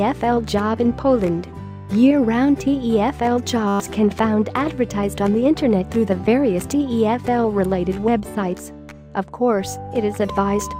job in Poland Year-round TEFL jobs can found advertised on the internet through the various TEFL-related websites. Of course, it is advised